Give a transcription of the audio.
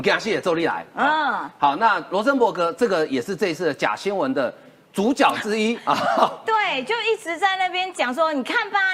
给他谢谢周丽来。嗯。好，那罗森伯格这个也是这一次假新闻的主角之一啊。对。对，就一直在那边讲说，你看吧，